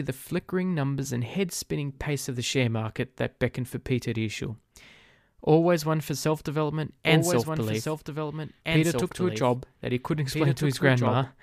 the flickering numbers and head spinning pace of the share market that beckoned for Peter to issue. Always one for self development and self belief, Peter took to a job that he couldn't explain to his grandma